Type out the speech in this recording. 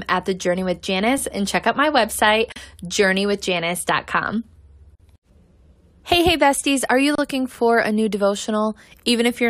at The Journey with Janice and check out my website, journeywithjanice.com. Hey, hey, besties, are you looking for a new devotional? Even if you're